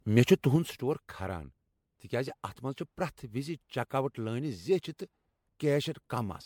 مےٚ چھ تہنٛد سٹور کھران تکیاز اتھ منٛز چھ پرٛٮ۪تھ وز چیک آوٹ لٲنہٕ زیچھِ تہٕ کیشر کم